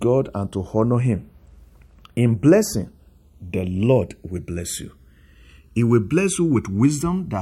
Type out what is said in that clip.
God and to honor Him, in blessing, the Lord will bless you. He will bless you with wisdom that